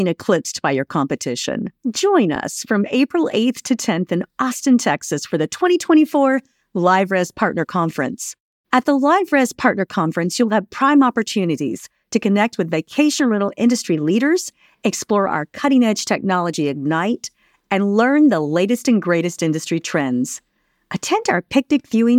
eclipsed by your competition? Join us from April 8th to 10th in Austin, Texas for the 2024 LiveRez Partner Conference. At the LiveRez Partner Conference, you'll have prime opportunities to connect with vacation rental industry leaders, explore our cutting edge technology Ignite, and learn the latest and greatest industry trends. Attend our picnic viewing